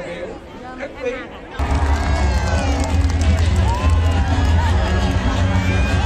đại biểu, khách quý